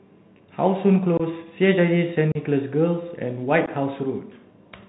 how Sun Close C H I J Saint Nicholas Girls and White House Road